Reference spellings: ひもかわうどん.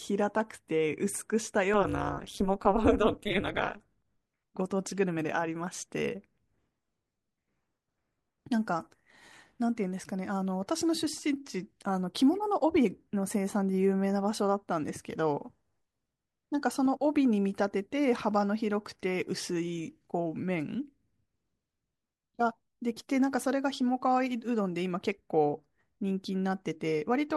平たくて薄くしたようなひもかわうどんっていうのがご当地グルメでありまして、なんか、なんていうんですかね、あの、私の出身地、あの、着物の帯の生産で有名な場所だったんですけど、なんかその帯に見立てて幅の広くて薄いこう麺ができて、なんかそれがひもかわいうどんで今結構人気になってて、割